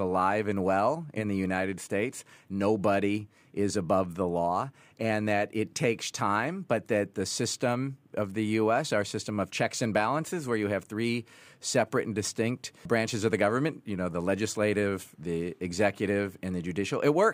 alive and well in the United States. Nobody is above the law and that it takes time, but that the system of the U.S., our system of checks and balances, where you have three separate and distinct branches of the government you know, the legislative, the executive, and the judicial it works,